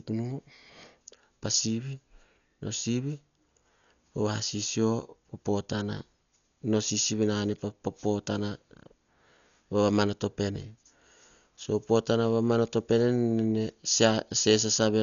nu oh potana vamanoto pene. Potana nene vamatonu. Oh potana ne tsunan poh. Vei tane nene pemaninu oh potana roya kora. Opotana tsuna polt potana nor vapo e tsunan para vakuvu poh hos vetane. Nene pemanin enu poh potana buanavi. I oh potana buanavi newe se ea pah vets enana kain ar vati tsene vavavatao. Oyia rova kora tsi vasisio nene vasisio soponutsi pene. Potana buanani newe pemanin nor kes vaso go kanor ane kain voane kora poka agana kuso. Ge oh voapako, kita nata sopo panara popoka voa nora poh tova piara en vanu. Tam buanavi nor vovore tsun nor potana piara en vanu torara tovovore tsun ah kain ar buanavi kora nor unor poh oraia bero bero naba kakavo to kita ananor bero kain taba buanavi. Vei nene kes vatasunu ane vovore voanu pana. Sivi nau voa ma pene kain ar buavi to onoto vatavuts pah